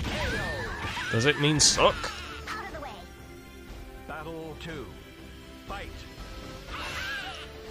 Does it mean suck?